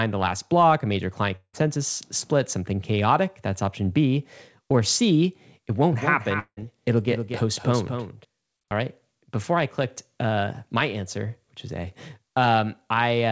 the last block, a major client consensus split, something chaotic. That's option B. Or C, it won't happen, it'll get postponed. All right. Before I clicked uh, my answer, which is A, um, I